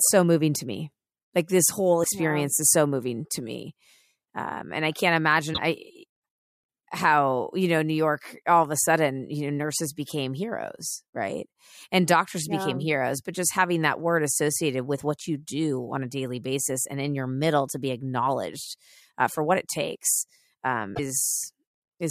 so moving to me like this whole experience yeah. is so moving to me um and i can't imagine i how you know new york all of a sudden you know nurses became heroes right and doctors yeah. became heroes but just having that word associated with what you do on a daily basis and in your middle to be acknowledged uh, for what it takes um, is is